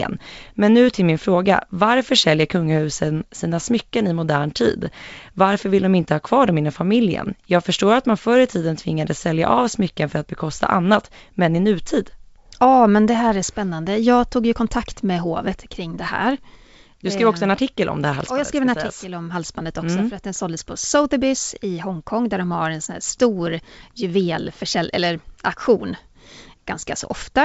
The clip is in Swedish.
Men nu till min fråga, varför säljer kungahusen sina smycken i modern tid? Varför vill de inte ha kvar dem inom familjen? Jag förstår att man förr i tiden tvingades sälja av smycken för att bekosta annat, men i nutid? Ja, men det här är spännande. Jag tog ju kontakt med hovet kring det här. Du skrev också en eh, artikel om det här halsbandet. Och jag skrev en artikel om halsbandet också mm. för att den såldes på Sotheby's i Hongkong där de har en sån här stor juvelförsälj eller auktion ganska så ofta.